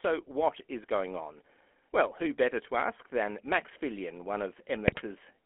So, what is going on? Well, who better to ask than Max Fillion, one of MLEX's